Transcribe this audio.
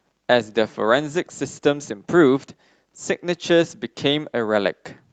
as their forensic systems improved signatures became a relic